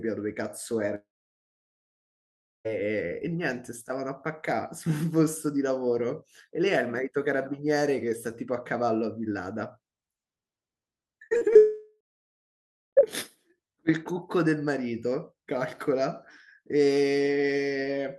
capiva dove cazzo era e, e niente, stavano a paccà sul posto di lavoro. E lei ha il marito carabiniere che sta tipo a cavallo a Villada. il cucco del marito, calcola. E-